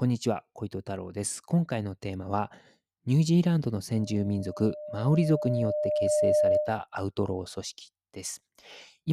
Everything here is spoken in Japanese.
こんにちは、小糸太郎です。今回のテーマは、ニュージーランドの先住民族、マオリ族によって結成されたアウトロー組織です。